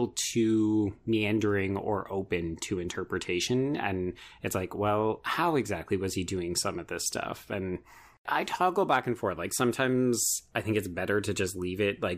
too meandering or open to interpretation. And it's like, well, how exactly was he doing some of this stuff? And I toggle back and forth. Like sometimes I think it's better to just leave it, like,